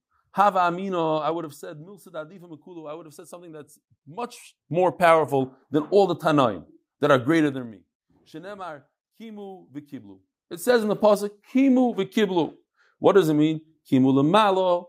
Hava Amino, I would have said Milsad Adifa Mekulu, I would have said something that's much more powerful than all the Tanaim that are greater than me. Shenemar Kimu Vikiblu. It says in the Pasuk, Kimu Vikiblu. What does it mean? Kimu Lemalo,